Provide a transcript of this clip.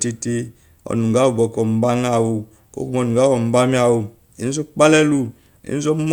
tete unuwu buko ombane awu enzo okpalelu enzu